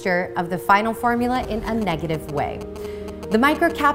of the final formula in a negative way. The microcapsules